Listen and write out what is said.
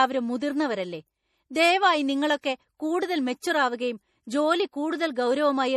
മുതിർന്നവരല്ലേ! ദയവായി നിങ്ങളൊക്കെ കൂടുതൽ മെച്വർ ആവുകയും ജോലി കൂടുതൽ ഗൗരവമായി